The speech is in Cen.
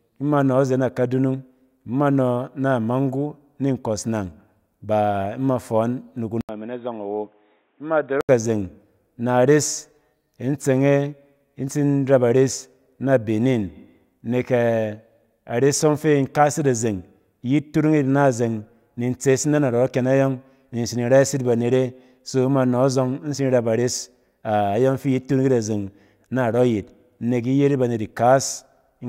Ima nↄ aze na kaduna, ima nↄ na mangu ni nkↄs nang ba ima fↄↄn ni kunↄ min azↄng awo. Ima dook a zeng na ares in tseng e in tsin rɛp ares na benin, nek ɛ-ares ↄng fi in kas yit azeng, iyit turung yit ina zeng ni in tsees it na narↄkɛ na yↄng ni in tsi nin rɛs yit banet e. so ima nↄ azↄng in tsin rɛp aes a-agↄng fi iyit tuung yit azeng narↄ yit, nek iyit yet yit banet ikas. In